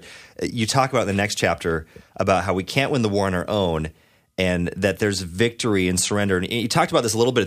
you talk about in the next chapter about how we can't win the war on our own. And that there's victory and surrender. And you talked about this a little bit at